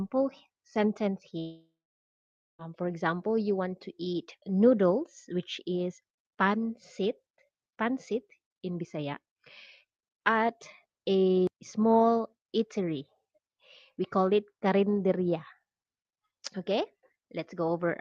sample sentence here. Um, for example, you want to eat noodles, which is pansit, pansit in Bisaya, at a small eatery. We call it karinderia. Okay? Let's go over